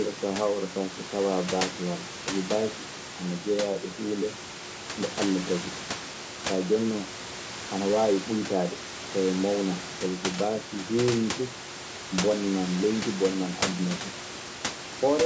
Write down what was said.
hiirataa, hawrataa so tawaa baasi walaa. Sabi baasi ana jeyaa e huunde nde Alla tagi Kaa jooni non ana waawi ɓuytaade, tawee mawnaa sabi so baasi heewii fuf, bonnan leydi, bonnan aduna fu. Hooreeɓe